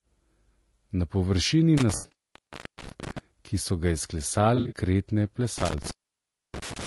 Na površini ki so ga izklesale kretnje plesalcev.